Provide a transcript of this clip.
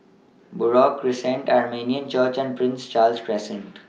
Buroh Crescent Armenian Church and Prince Charles Crescent